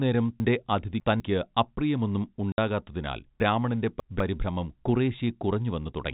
നേരം തന്റെ അതിഥിയ്ക്ക് അപ്രിയമൊന്നും ഉണ്ടാകാത്തതിനാൽ ബ്രാഹ്മണന്റെ പരിഭ്രമം കുറേശ്ശെ കുറഞ്ഞുവന്നു തുടങ്ങി